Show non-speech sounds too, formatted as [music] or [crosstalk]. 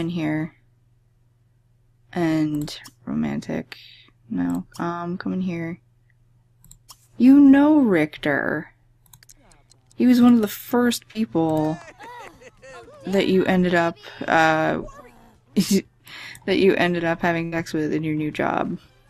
in here? And romantic. No. Um, come in here. You know Richter. He was one of the first people that you ended up, uh, [laughs] that you ended up having sex with in your new job.